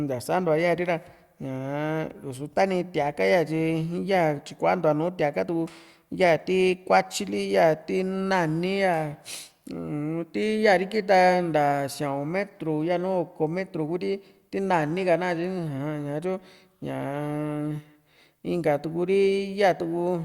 ntasantua yaa ri ra ñaa nisu tani tiaka ha yaa tyi íya ntua tyikua nùù tiaka tuku ya ti kuatyili ti ya ti nani ya uum ti yaari kita nta sia´un metru yanu oko metru Kuri tinani ka natye ni aja ñatyu ñaa-m inka turi tii yatu